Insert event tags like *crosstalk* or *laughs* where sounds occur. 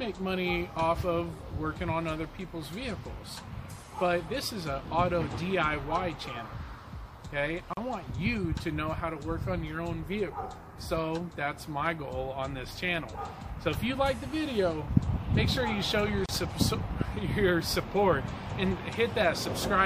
make money off of working on other people's vehicles, but this is an auto DIY channel. Okay, I want you to know how to work on your own vehicle. So that's my goal on this channel. So if you like the video, make sure you show your *laughs* your support and hit that subscribe